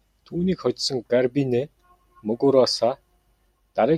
Түүнийг хожсон Гарбинэ Мугуруса дараагийн